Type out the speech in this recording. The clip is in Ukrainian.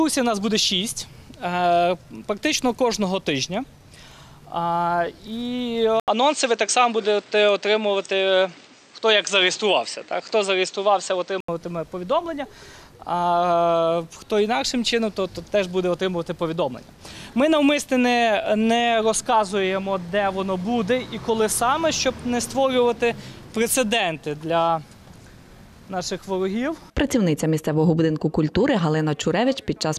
екскурсій у нас буде шість, е, практично кожного тижня. І анонси ви так само будете отримувати, хто як зареєструвався. Хто зареєструвався, отримуватиме повідомлення. А хто інакшим чином, то, то теж буде отримувати повідомлення. Ми навмисне не, не розказуємо, де воно буде і коли саме, щоб не створювати прецеденти для. Наших ворогів працівниця місцевого будинку культури Галина Чуревич під час